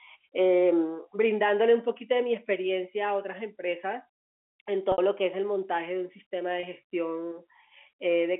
eh, brindándole un poquito de mi experiencia a otras empresas en todo lo que es el montaje de un sistema de gestión eh, de